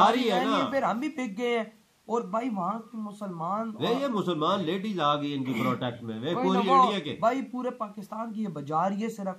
गद्दारी है ना फिर हम भी पिक गए हैं और भाई वहाँ की मुसलमान वे ये मुसलमान लेडीज आ गई इनकी प्रोटेक्ट में वे पूरी इंडिया के भाई पूरे पाकिस्तान की ये बाजार ये सिर्फ